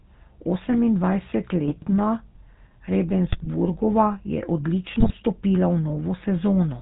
Osemindvajsetletna Rebensburgova je odlično vstopila v novo sezono.